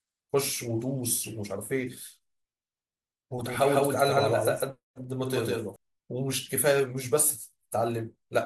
خش ودوس ومش عارف إيه وتحاول تتعلم على قد ما تقدر ومش كفاية مش بس تتعلم لا